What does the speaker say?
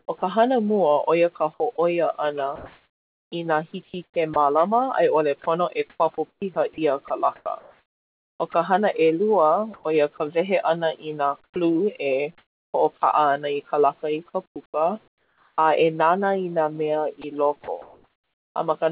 ʻO ka hana mua ʻo ia ka hōʻoia ʻana inā hiki ke mālama a i ʻole pono e kuapo piha ʻia ka laka. ʻO ka hana ʻelua ʻo ia ka wehe ʻana i nā kolū e hoʻopaʻa ana i ka laka i ka puka. A e nānā i nā mea i loko. A ma ka